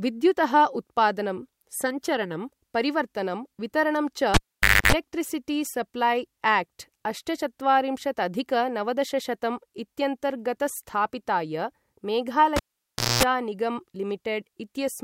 विद्युतः उत्पादनं, संचरणं, परिवर्तनं, वितरणं च इलेक्ट्रिसिटि सप्लाय् ऐक्ट्, अष्टचत्वारिंशदधिक नवदशशतं इत्यन्तर्गतस्थापिताय मेघालय ऊर्जा निगम् लिमिटेड् इत्यस्मै